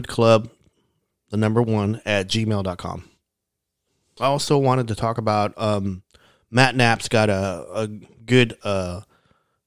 Club, the number one at gmail.com. I also wanted to talk about um, Matt Knapp's got a, a good uh,